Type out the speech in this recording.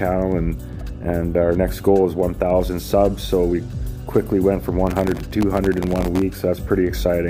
channel, and and our next goal is 1,000 subs. So we quickly went from 100 to 200 in one week. So that's pretty exciting.